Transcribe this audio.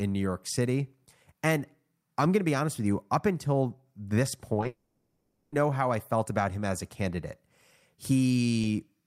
New York City. And I'm going to be honest with you, up until this point, know how I felt about him as a candidate. He